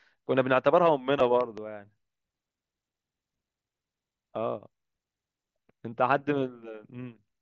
كنا بنعتبرها امنا برضو يعني اه انت حد من ال... مم.